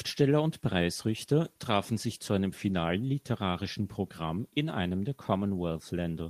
Schriftsteller und Preisrichter trafen sich zu einem finalen literarischen Programm in einem der Commonwealth-Länder.